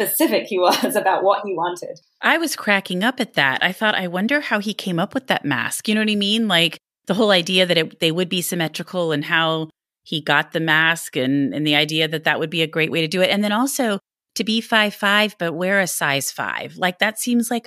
specific he was about what he wanted. I was cracking up at that. I thought, I wonder how he came up with that mask. You know what I mean? Like the whole idea that it, they would be symmetrical and how he got the mask and, and the idea that that would be a great way to do it. And then also to be five five, but wear a size five. Like that seems like